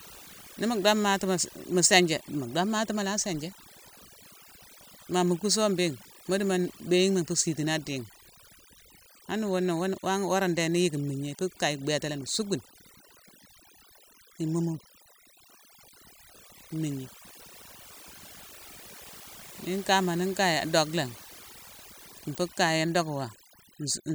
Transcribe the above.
ni mo domatima su- mu- sinjé, mu domatima la sinjé. Ma mu kus so mbéghine, mu dimo béyigine nfu sitini a dighima. Han wunawo- wune- wan- woré- déne ni iyick mmigna ifu kaye bhétalani, suckbuni, i mumu migna. Mine kama ni nkaye dock laghi, nfu kaye an dockewame nsu-